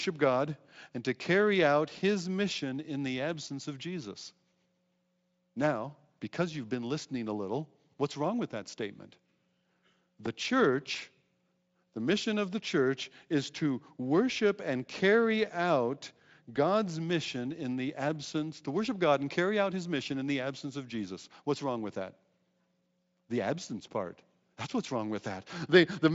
God and to carry out his mission in the absence of Jesus. Now, because you've been listening a little, what's wrong with that statement? The church, the mission of the church, is to worship and carry out God's mission in the absence, to worship God and carry out his mission in the absence of Jesus. What's wrong with that? The absence part. That's what's wrong with that. The, the